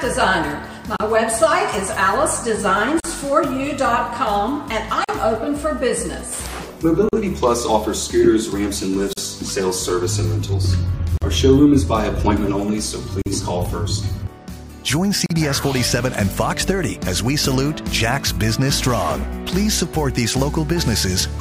Designer. My website is alicedesigns4u.com and I'm open for business. Mobility Plus offers scooters, ramps and lifts, sales service and rentals. Our showroom is by appointment only, so please call first. Join CBS 47 and Fox 30 as we salute Jax Business Strong. Please support these local businesses